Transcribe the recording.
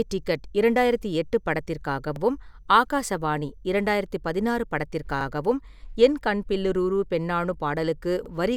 ticket இரண்டாயிரத்து எட்டு படத்திற்காகவும், ஆகாஷவாணி இரண்டாயிரத்து பதினாறு படத்திற்காகவும் "என் கல்பில்லலுரு பெண்ணானு" பாடலுக்கு